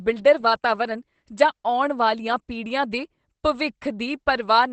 builder ਵਾਤਾਵਰਨ ਜਾਂ ਆਉਣ ਵਾਲੀਆਂ ਪੀੜ੍ਹੀਆਂ ਦੇ ਭਵਿੱਖ ਦੀ ਪਰਵਾਹ